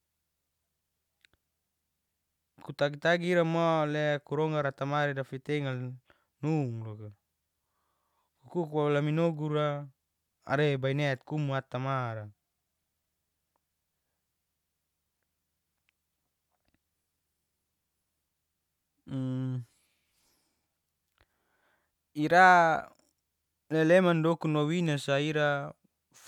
Kutagi-tagi ira mole kurongar atamari dafitengal nung loka. ku kuk wo laminogura are bai net ku ata mara. ira le leman dokun wawina sa ira